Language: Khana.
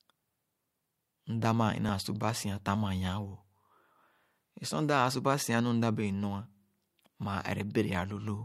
mda mãã suba si-an tam a nya-wõ. Ẽ sor mda ãã suba si-an nɔ mda bẽẽ nɔ, mãã ere bere alu lõõ,